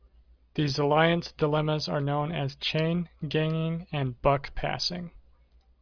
These alliance dilemmas are known as chain ganging and buck passing.